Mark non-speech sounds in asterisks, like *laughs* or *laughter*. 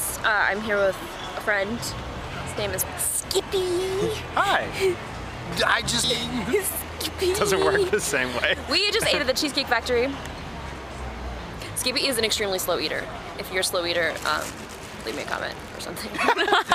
uh, I'm here with a friend. His name is Skippy. Hi. *laughs* I just Skippy. Doesn't work the same way. We just ate at the Cheesecake Factory. Skippy is an extremely slow eater. If you're a slow eater, um, leave me a comment or something. *laughs*